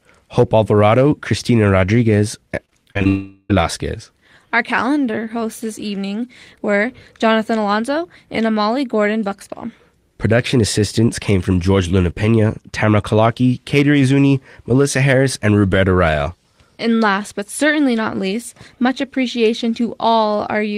Hope Alvarado, Christina Rodriguez, and Velasquez. Our calendar hosts this evening were Jonathan Alonso and Amali Gordon Buxbaum. Production assistance came from George Luna Pena, Tamara Kalaki, Kateri Izuni, Melissa Harris, and Roberta Raya. And last but certainly not least, much appreciation to all our